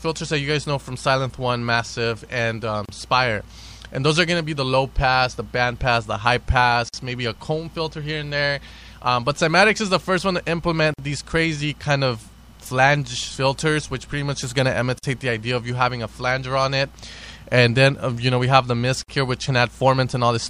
filters that you guys know from Sylenth1, Massive, and um, Spire. And those are going to be the low pass, the band pass, the high pass, maybe a comb filter here and there. Um, but Cymatics is the first one to implement these crazy kind of flange filters, which pretty much is going to imitate the idea of you having a flanger on it. And then, uh, you know, we have the misc here, which can add formant and all this